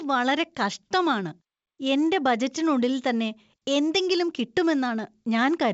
വളരെ കഷ്ടമാണ്. എന്‍റെ ബജറ്റിനുള്ളിൽ തന്നെ എന്തെങ്കിലും കിട്ടുമെന്നാണ് ഞാന്‍